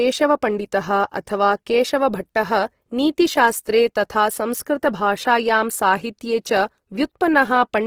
केशव पण्डितः अथवा केशव भट्टः नीतिशास्त्रे तथा संस्कृतभाषायां साहित्ये च व्युत्पन्नः